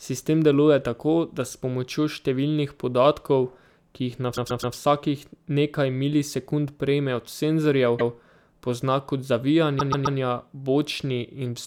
Sistem deluje tako, da s pomočjo številnih podatkov, ki jih na vsakih nekaj milisekund prejme od senzorjev, pozna kot zavijanja, bočni in